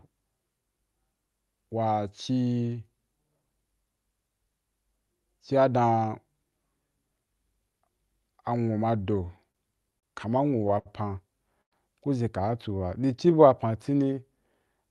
wa ci, ci a dan anwu ma do, kaman nwu wapan ku zin ka tsu ba, di ci bua pan tsini